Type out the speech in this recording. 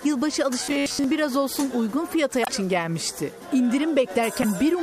yılbaşı alışverişini biraz olsun uygun fiyata için gelmişti. İndirim beklerken bir